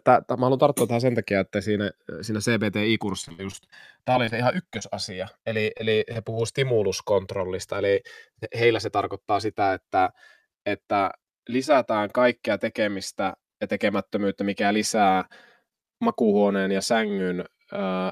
tä, mä haluan tarttua tähän sen takia, että siinä, siinä CBTI-kurssilla just tämä oli se ihan ykkösasia. Eli, eli he puhuu stimuluskontrollista, eli heillä se tarkoittaa sitä, että, että lisätään kaikkea tekemistä ja tekemättömyyttä, mikä lisää makuuhuoneen ja sängyn ö,